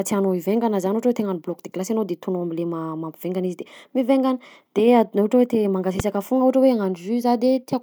tianao hivaingana zany ohatra hoe te hagnano bloc de glace anao de ataonao am'le ma- mampivaingana izy de mivaingana, de a- na ohatra hoe te mangasiasiaka foagna ohatra hoe hagnano jus za de tiako